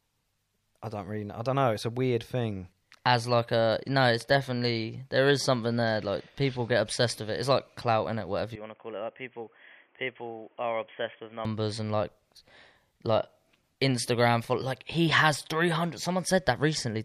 I don't really, I don't know. It's a weird thing. As like a no, it's definitely there is something there. Like people get obsessed with it. It's like clout in it, whatever you want to call it. Like people, people are obsessed with numbers and like, like Instagram for like he has 300 someone said that recently